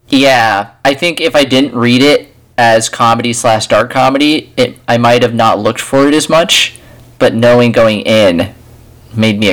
Yeah, I think if I didn't read it as comedy slash dark comedy, it I might have not looked for it as much. But knowing going in made me